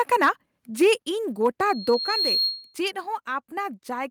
ᱟᱠᱟᱱᱟ ᱡᱮ ᱤᱧ ᱜᱚᱴᱟ ᱫᱳᱠᱟᱱ ᱨᱮ ᱪᱮᱫᱦᱚᱸ ᱟᱯᱱᱟᱨ ᱡᱟᱭᱜᱟᱨᱮ